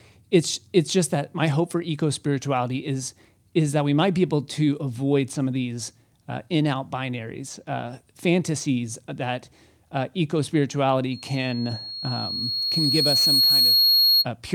it's it's just that my hope for eco spirituality is is that we might be able to avoid some of these uh, in out binaries, uh, fantasies that uh, eco spirituality can um, can give us some kind of uh,